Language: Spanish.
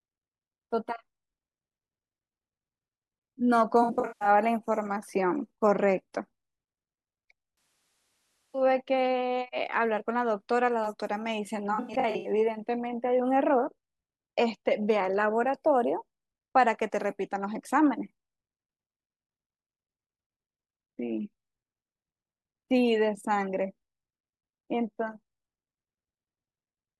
Total, no concordaba la información, correcto. tuve que hablar con la doctora. La doctora me dice, no, mira, ahí evidentemente hay un error. Este, ve al laboratorio para que te repitan los exámenes. Sí, sí, de sangre. Entonces,